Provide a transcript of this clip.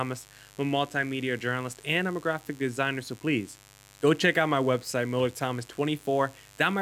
Thomas. I'm a multimedia journalist and I'm a graphic designer. So please go check out my website,